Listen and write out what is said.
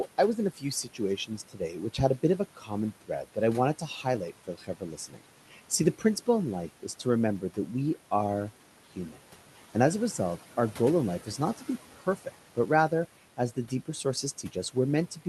I was in a few situations today which had a bit of a common thread that I wanted to highlight for the whoever listening. See, the principle in life is to remember that we are human. And as a result, our goal in life is not to be perfect, but rather, as the deeper sources teach us, we're meant to be